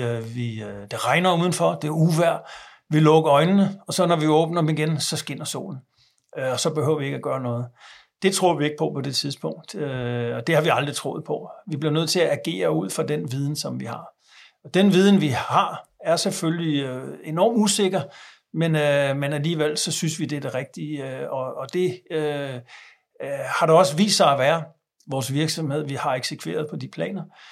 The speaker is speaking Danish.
øh, vi, øh, det regner udenfor, det er uvær, vi lukker øjnene, og så når vi åbner dem igen, så skinner solen. og så behøver vi ikke at gøre noget. Det tror vi ikke på på det tidspunkt, og det har vi aldrig troet på. Vi bliver nødt til at agere ud fra den viden, som vi har. Og den viden, vi har, er selvfølgelig enormt usikker, men, øh, men alligevel så synes vi, det er det rigtige, øh, og, og det øh, øh, har det også vist sig at være vores virksomhed. Vi har eksekveret på de planer